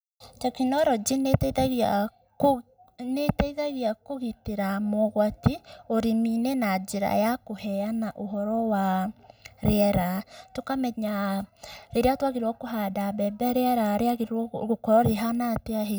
Tekinoronjĩ nĩ ĩteithagia kũgitĩra mogwati ũrĩmi-inĩ na njĩra ya kũheana ũhoro wa rĩera, tũkamenya rĩrĩa twagĩrĩirwo kũhanda mbembe rĩera rĩagĩrĩire gũkorwo rĩhana atĩa,